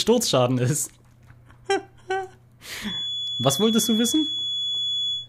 Sturzschaden ist. was wolltest du wissen?